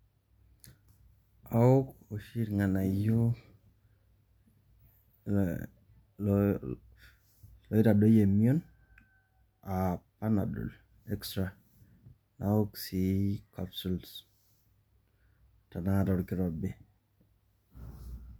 Kaok ilng`anayio oitadoyio emion aa panadol extra naok sii capluses tenaata olkirobi.